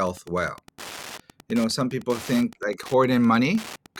health well. You know, some people think like hoarding money